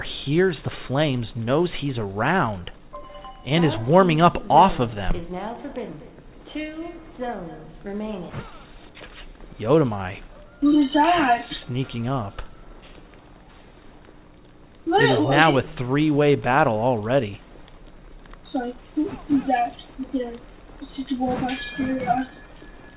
hears the flames, knows he's around, and is warming up off of them. Is now forbidden. Two zones remaining. Yodamai. Who's that? Sneaking up. It is now a three-way battle already.